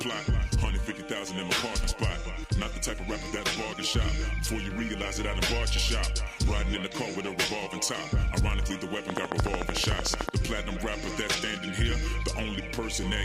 plot. 150,000 in my parking spot. Not the type of rapper that a bargain shop. Before you realize it, I done barred your shop. Riding in the car with a revolving top. Ironically, the weapon got revolving shots. The platinum rapper that's standing here, the only person that